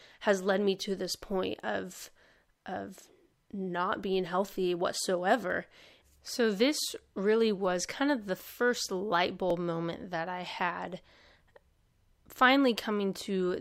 has led me to this point of of not being healthy whatsoever. So this really was kind of the first light bulb moment that I had finally coming to